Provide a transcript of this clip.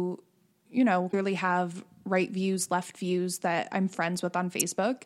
you know, clearly have right views, left views that I'm friends with on Facebook.